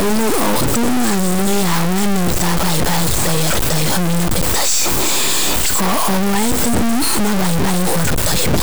Touno agigui iaa ouguai taa ama paigu toi on netosi, onetomino petosi. Eko oguai touno taa ama paigu orutoi